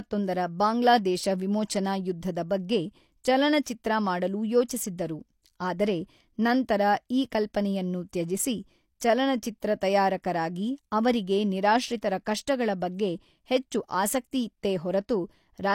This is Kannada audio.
ಎಪ್ಪತ್ತೊಂದರ ಬಾಂಗ್ಲಾದೇಶ ವಿಮೋಚನಾ ಯುದ್ಧದ ಬಗ್ಗೆ ಚಲನಚಿತ್ರ ಮಾಡಲು ಯೋಚಿಸಿದ್ದರು, ಆದರೆ ನಂತರ ಈ ಕಲ್ಪನೆಯನ್ನು ತ್ಯಜಿಸಿ, ಚಲನಚಿತ್ರ ತಯಾರಕರಾಗಿ, ಅವರಿಗೆ ನಿರಾಶ್ರಿತರ ಕಷ್ಟಗಳ ಬಗ್ಗೆ ಹೆಚ್ಚು ಆಸಕ್ತಿಯಿತ್ತೇ ಹೊರತು